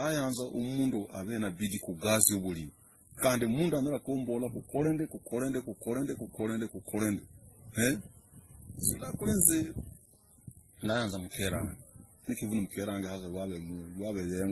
mnduu av nabidii. kungasii yamlimii, kandi mnduu hayanzaa kurendii kurendii kurendii kurendii kurendii kurendii kurendii kurendii kurendii eeeee kwiri, hinz ndayanzaa mker wangee. mkivunah, mkere yag naveengoo